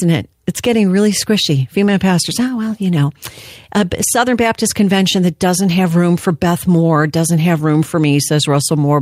it? it's getting really squishy. Female pastors, oh, well, you know, a uh, Southern Baptist convention that doesn't have room for Beth Moore, doesn't have room for me, says Russell Moore